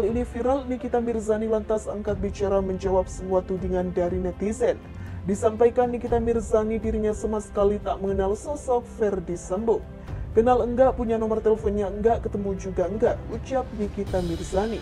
ini viral, Nikita Mirzani lantas angkat bicara menjawab semua tudingan dari netizen. Disampaikan Nikita Mirzani dirinya sama sekali tak mengenal sosok Verdi Sambo. Kenal enggak, punya nomor teleponnya enggak, ketemu juga enggak, ucap Nikita Mirzani.